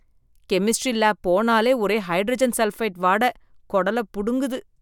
Chemistry lab போனாலே ஒரே hydrogen sulphide வாட, கொடலப் புடுங்குது.